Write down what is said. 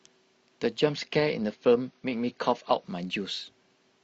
the jump scare in the film made me cough out my juice